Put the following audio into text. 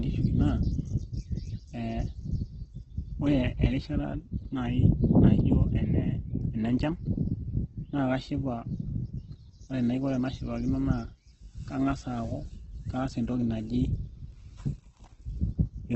tenkishui naa eh, ore erishata naaji naijo ene enenchan naa kashipa ore enaiko tenashipakino naa kang'as aaku kaas entoki naji